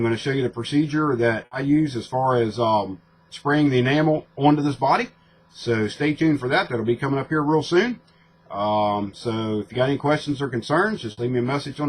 going to show you the procedure that I use as far as um, spraying the enamel onto this body. So stay tuned for that. That'll be coming up here real soon. Um, so if you got any questions or concerns, just leave me a message on